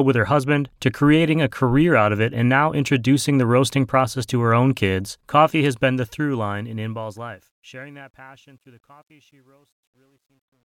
with her husband to creating a career out of it and now introducing the roasting process to her own kids, coffee has been the through line in Inbal's life. Sharing that passion through the coffee she roasts really seems to